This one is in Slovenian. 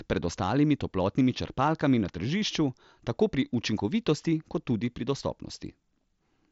pred ostalimi toplotnimi črpalkami na tržišču, tako pri učinkovitosti, kot tudi pri dostopnosti.